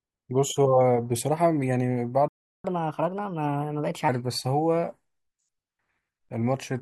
بص هو بصراحة يعني بعد ما خرجنا ما ما بقتش عارف بس هو الماتش